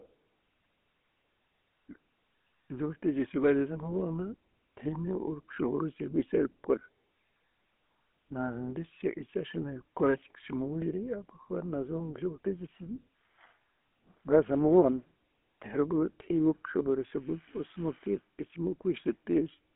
by'obutegyeki tihiine orikushoboorokyerwa eki arikukora. Naaronda eki ashemereiire kukora kimuburire ahabw'okuba naaza omu by'obutegyeki, baazamu boona tihiine orikushoboorokyerwa